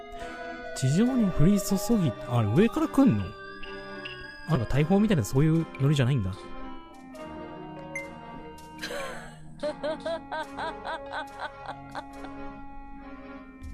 地上に降り注ぎあれ上から来んのあんか大砲みたいなそういうノリじゃないんだ